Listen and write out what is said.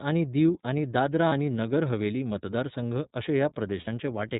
आनी दीव आनी दादरा आनी नगर हवेली मतदारसंघ अशे ह्या प्रदेशाचे वांटे